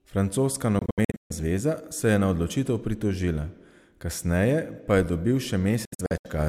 Francoska nogometna zveza se je na odločitev pritožila, kasneje pa je dobil še mesec več